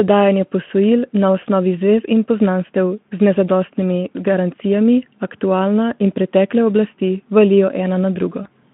dajanje posojil na osnovi zvez in poznanstev z nezadostnimi garancijami aktualna in pretekle oblasti valijo ena na drugo.